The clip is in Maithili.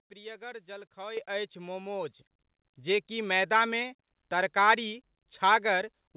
प्रियगर जलखै अछि मोमोस, जेकि मैदामे, तरकारी, छागर